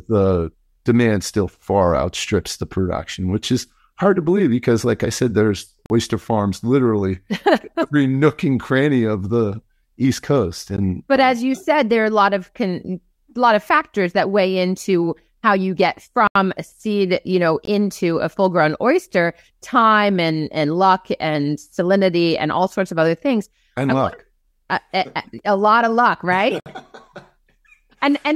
the demand still far outstrips the production, which is hard to believe because, like I said, there's oyster farms literally every nook and cranny of the East Coast. And but as you said, there are a lot of con- a lot of factors that weigh into how you get from a seed, you know, into a full-grown oyster, time and and luck and salinity and all sorts of other things and luck. A, a, a lot of luck, right? and and